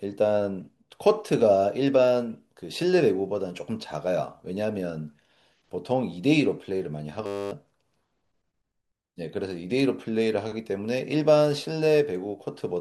일단, 코트가 일반 그 실내 배구보다는 조금 작아요. 왜냐하면 보통 2대2로 플레이를 많이 하거든요. 네, 그래서 2대2로 플레이를 하기 때문에 일반 실내 배구 코트보다는